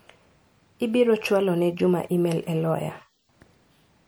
Ibiro chwalo ne Juma imel e loya.